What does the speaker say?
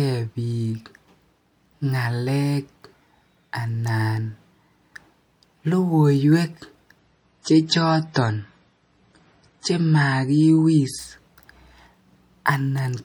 biikngalek anan lokoiwek chechoton chemakiwis anan